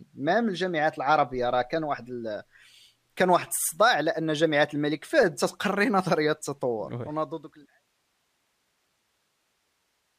مام الجامعات العربيه راه كان واحد كان واحد الصداع على ان جامعه الملك فهد تتقري نظريه التطور وناضوا دوك العيال تيقولوا لهم هذا ما عمر ما عرفوش عارف